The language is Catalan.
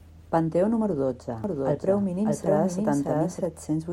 Panteó número dotze: el preu mínim serà de setanta mil set-cents